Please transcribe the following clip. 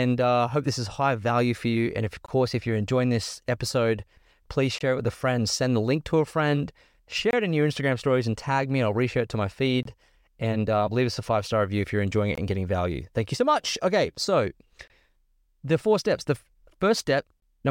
And uh, I uh, hope this is high value for you. And of course, if you're enjoying this episode, please share it with a friend. Send the link to a friend. Share it in your Instagram stories and tag me. I'll reshare it to my feed and uh, leave us a five star review if you're enjoying it and getting value. Thank you so much. Okay, so the four steps. The first step,